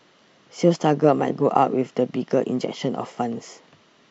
sales targets might go up with the bigger injection of funds